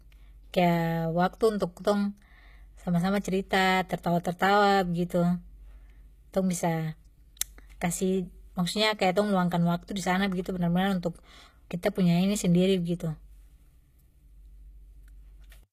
kaya waktu untuk kitong sama sama cerita tertawa tertawa begitu tong bisa kasih maksudnya kitong luangkan waktu disana begitu benar benar untuk kita punya ini sendiri begitu